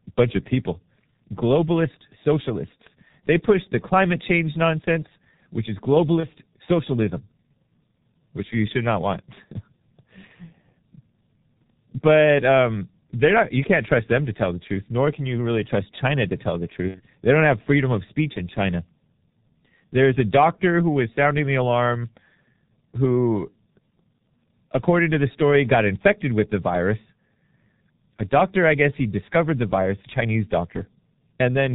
bunch of people. Globalist socialists. They push the climate change nonsense, which is globalist socialism, which we should not want. but um, they're not. You can't trust them to tell the truth, nor can you really trust China to tell the truth. They don't have freedom of speech in China. There's a doctor who was sounding the alarm, who, according to the story, got infected with the virus. A doctor, I guess, he discovered the virus, a Chinese doctor, and then